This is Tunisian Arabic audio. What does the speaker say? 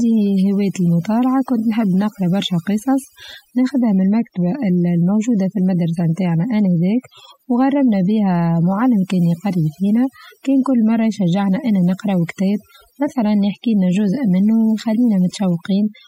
عندي هواية المطالعة كنت نحب نقرا برشا قصص، ناخدها من المكتبة الموجودة في المدرسة متاعنا آنذاك، وغربنا بها معلم كان يقري فينا، كان كل مرة يشجعنا أننا نقرأوا كتاب، مثلا يحكي لنا جزء منه ويخلينا متشوقين